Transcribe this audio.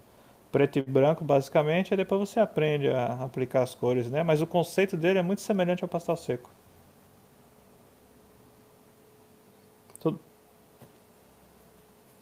preto e branco, basicamente, e depois você aprende a aplicar as cores, né? Mas o conceito dele é muito semelhante ao pastel seco. Tu-